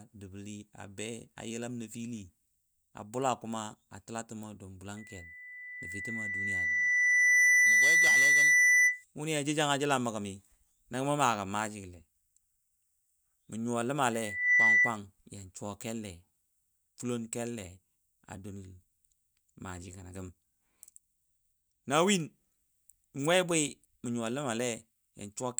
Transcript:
dabəlɔ a gəla be fa təm ni gəmi bula nifi a bula təla tʊʊmo don bwilan kelbəni nafimo dunyai gəmi mə bwejwale gən wuni a jou jangaə jɨl a məgəmi nəngɔ mə magəm majigə lei mə nyuwa le kwang kwang mə nyuwa ləmale kwang kwang yan suwa kel le a dul maji gəno gəm. na win we a bwi mə nyuma le ya